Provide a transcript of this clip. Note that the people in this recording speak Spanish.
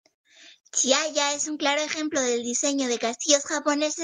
Chihaya es un claro ejemplo del diseño de castillos japoneses